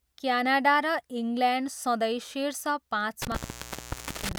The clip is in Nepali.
क्यानाडा र इङ्ल्यान्ड सधैँ शीर्ष पाँचमा